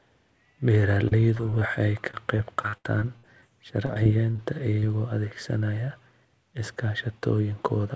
Beeraleydu waxay ka qaybqaataan sharciyeynta iyagoo adeegsanaya iskaashatooyinkooda.